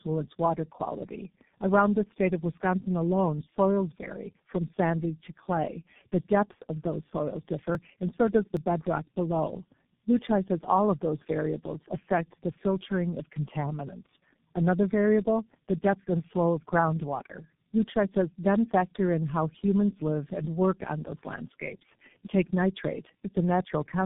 influence water quality. Around the state of Wisconsin alone, soils vary from sandy to clay. The depth of those soils differ, and so does the bedrock below. Luczaj says all of those variables affect the filtering of contaminants. Another variable, the depth and flow of groundwater. Luczaj says then factor in how humans live and work on those landscapes. Take nitrate, it's a natural